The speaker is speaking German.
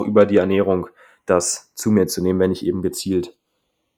über die Ernährung, das zu mir zu nehmen, wenn ich eben gezielt